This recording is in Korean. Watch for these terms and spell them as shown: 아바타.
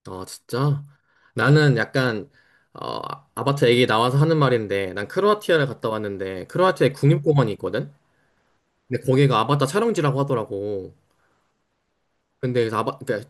아, 진짜? 나는 약간, 어, 아바타 얘기 나와서 하는 말인데, 난 크로아티아를 갔다 왔는데, 크로아티아에 국립공원이 있거든? 근데 거기가 아바타 촬영지라고 하더라고. 근데 그래서 아바, 그러니까